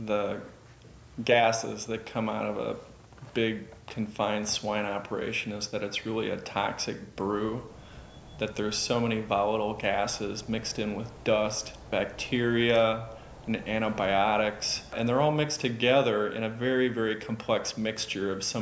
the gases that come out of a big confined swine operation is that it's really a toxic brew that there's so many volatile gases mixed in with dust, bacteria, and antibiotics, and they're all mixed together in a very, very complex mixture of some